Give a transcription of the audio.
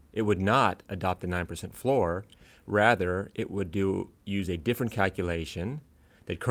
It would not adopt the 9% floor, rather, it would do, use a different calculation that